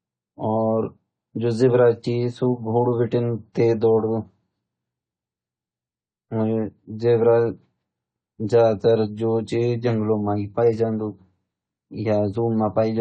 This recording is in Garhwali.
और जो ज़ेबरा छ सू घोड़ू बेटीन तेज़ दोड़दु ज़ेबरा जादातर जंगलों मे पायु जांदू और